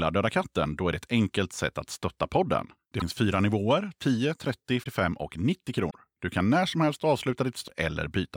Döda katten, då är det ett enkelt sätt att stötta podden. Det finns fyra nivåer, 10, 30, 45 och 90 kronor. Du kan när som helst avsluta ditt stöd eller byta